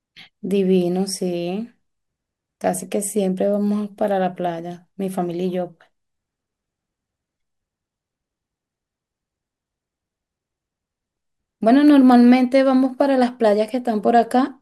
Divino, sí. Casi que siempre vamos para la playa, mi familia y yo. pues. Bueno, normalmente vamos para las playas que están por acá